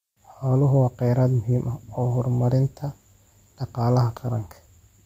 Xooluhu waa kheyraad muhiim u ah horumarinta dhaqaalaha qaranka.